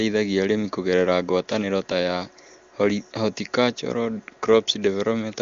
ĩteithagia arĩmi kũgerera ngwatanĩro ta ya Horticultural Crops Development